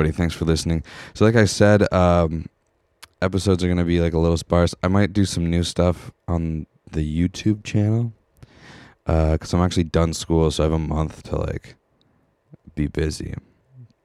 Thanks for listening. So, like I said, um, episodes are going to be like a little sparse. I might do some new stuff on the YouTube channel because uh, I'm actually done school, so I have a month to like be busy.